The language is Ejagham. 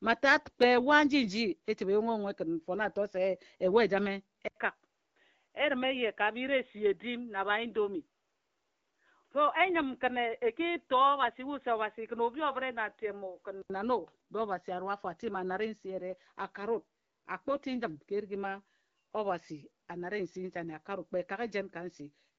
mba-tád kpe ewa nji nji echibe eyun-oyunghe ken nfone ator se eh ewa ejame ekak, erim eje ka bi iresi edim na ba indomie so enyim ken eki tor obhasi wud se obhasi ken obhi obira na atem o ken nan o, de obhasi arui afor atim anare nsi eyire akare wud akpo tid njim ka erik má obhasi anare nsi nchane akare wud kpe ekaghe jen ka nsi